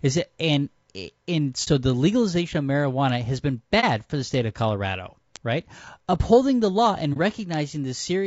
Is it and and so the legalization of marijuana has been bad for the state of Colorado, right? Upholding the law and recognizing the